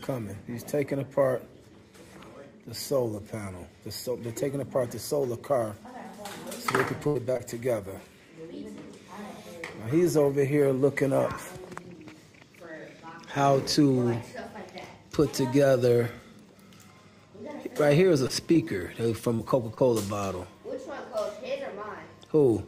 coming. He's taking apart the solar panel. The so, they're taking apart the solar car so they can put it back together. Now he's over here looking up how to put together. Right here is a speaker from a Coca-Cola bottle. Which one, Coach? His or mine? Who?